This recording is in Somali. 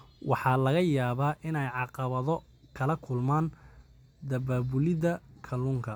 Waxaa laga yaabaa inay caqabado kala kulmaan daabulida kalluunka.